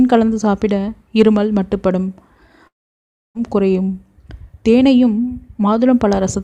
கலந்து சாப்பிட இருமல் மட்டுப்படும் குறையும் தேனையும் மாதுளம் பழ